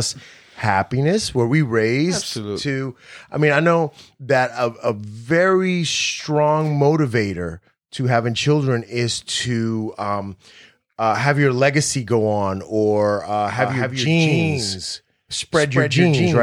us happiness? Were we raised Absolutely. to? I mean, I know that a, a very strong motivator to having children is to um, uh, have your legacy go on or uh, have your genes spread your genes right